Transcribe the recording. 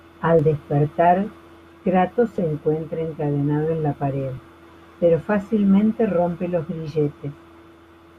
Al despertar, Kratos se encuentra encadenado en la pared, pero fácilmente rompe los grilletes.